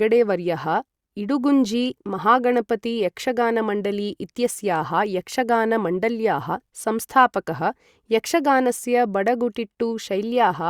हेगडेवर्यः, इडुगुञ्जी महागणपति यक्षगानमण्डली इत्यस्याः यक्षगान मण्डल्याः संस्थापकः यक्षगानस्य बडगुटिट्टु शैल्याः